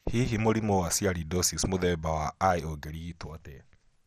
Hihi mũrimũ wa sialidosis mũthemba wa I ũngĩrigitũo atĩa?